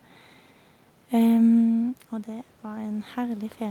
Og det var en herlig ferie.